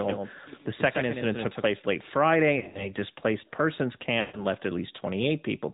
killed. The second incident took place late Friday in a displaced persons camp left at least 28 people